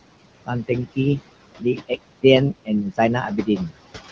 Tan Teng Kee Lee Ek Tieng and Zainal Abidin